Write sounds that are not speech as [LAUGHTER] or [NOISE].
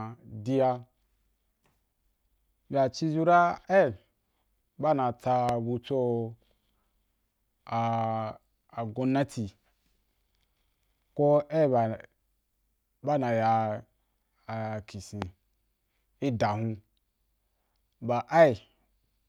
di a bya oi zu ra ai ba na tsa butus [HESITATION] a agonati, ko ai wa ba na ya akisin i da hun ba ai